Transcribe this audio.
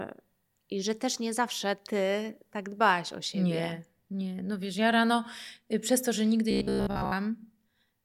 I że też nie zawsze Ty tak dbałaś o siebie. Nie, nie. No wiesz, ja rano y, przez to, że nigdy nie gotowałam